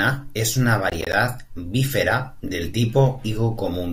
es una variedad "bífera" de tipo higo común.